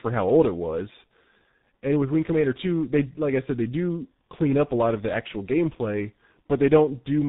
for how old it was. And with Wing Commander 2, they like I said they do clean up a lot of the actual gameplay, but they don't do